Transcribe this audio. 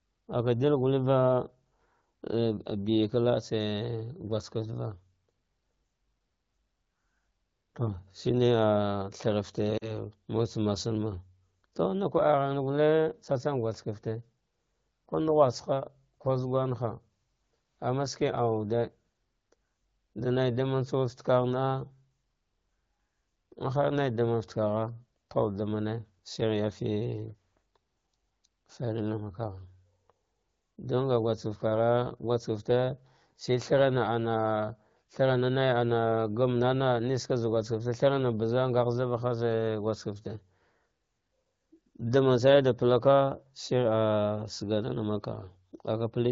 vilka gulleva beyeka laatsa gu skefteva to shine ah thrafate mmurtsa masatuna to na kwava ghene gulle tsa team guskefte kunaghusha ko zugunha, ama shinki amwute ɗa nai ɗametsa wunde fate kaghana in har naidamour tsa wude fate kagha palla ɗaman shir yafe, shir fanlah fata vagha ɗam nga guskefte kwara, guskefte, ana thama nay ana gannana az guskefte, thrama baza ngha dghava haz guskefte ɗammne same ɗa palava, shir ah saganana makegh n gaka pli